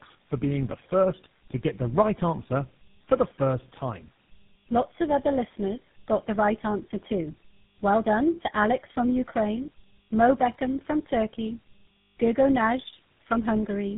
for being the first to get the right answer for the first time. Lots of other listeners got the right answer too. Well done to Alex from Ukraine, Mo Beckham from Turkey, Gogo Naj from Hungary,